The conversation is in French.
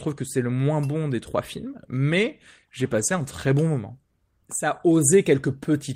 trouve que c'est le moins bon des trois films, mais j'ai passé un très bon moment ça a osé quelques petites